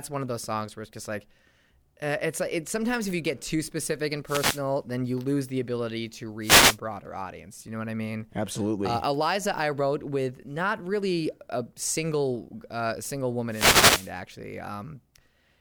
one of those songs where it's just like uh, it's like it's sometimes if you get too specific and personal, then you lose the ability to reach a broader audience. You know what I mean? Absolutely. Uh, Eliza, I wrote with not really a single uh, single woman in mind. Actually, um,